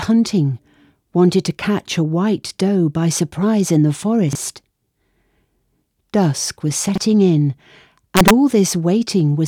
hunting, wanted to catch a white doe by surprise in the forest. Dusk was setting in, and all this waiting was